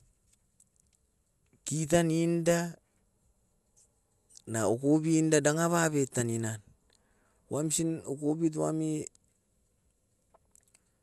kitan ninda na ukubinda danga babit tan inan. Wamsin okopito wami